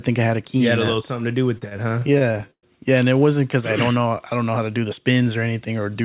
think I had a key. You had a that. little something to do with that, huh? Yeah, yeah. And it wasn't because I don't know I don't know how to do the spins or anything or do